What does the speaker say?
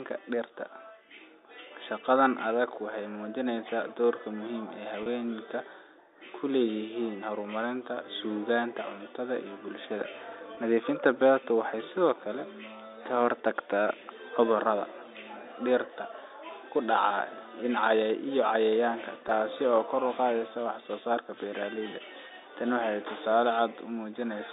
dhirta. Shaqadan adag waxay muujineysaa doorka muhiimka ah ee haweenka ku leeyihiin horumarinta iyo sugnaanta cuntada ee bulshada. Nadiifinta beerta waxay sidoo kale ka hortagtaa cudurrada dhirta ku dhaca iyo cayayaanka, taasoo kor u qaadaysa wax soosaarka beeraleyda. Tani waa tusaale cad oo muujinaya